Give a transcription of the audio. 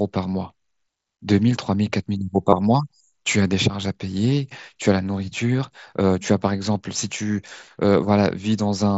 par mois. 2000, 3000, 4000 euros par mois. Tu as des charges à payer, tu as la nourriture, euh, tu as par exemple, si tu euh, voilà, vis dans